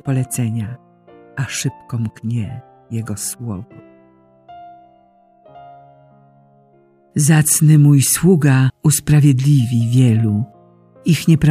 polecenia, a szybko mknie Jego słowo. Zacny mój sługa usprawiedliwi wielu, ich